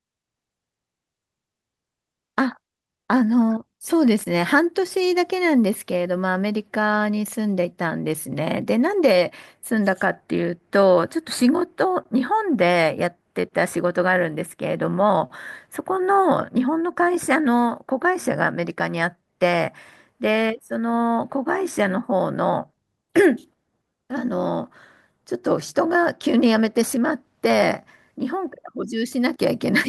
あ、あの、そうですね。半年だけなんですけれども、アメリカに住んでいたんですね。で、なんで住んだかっていうと、ちょっと仕事、日本でやってた仕事があるんですけれども、そこの日本の会社の子会社がアメリカにあって、で、その子会社の方の、あの、ちょっと人が急に辞めてしまって、日本から補充しなきゃいけない